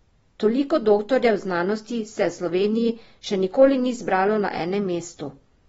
Toliko doktorjev znanosti se v Sloveniji še nikoli ni zbralo na enem mestu.